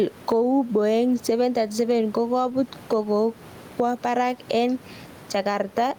kou Boeing 737 kokoput ko kokokwa parak en jakarta,